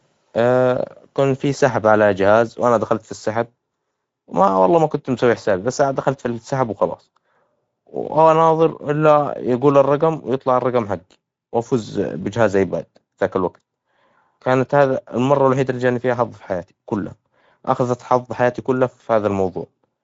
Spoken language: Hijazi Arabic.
كان في سحب على جهاز وأنا دخلت في السحب، وما والله ما كنت مسوي حساب بس دخلت في السحب وخلاص، وما أناظر إلا يقول الرقم، ويطلع الرقم حجي، وأفوز بجهاز آي باد ذاك الوقت، كانت هذي المرة الوحيدة إللي جاني فيها حظ في حياتي كلها، أخذت حظ حياتي كلها في هذا الموظوع،